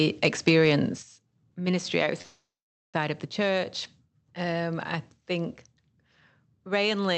experience ministry outside of the church. Um, I think Ray and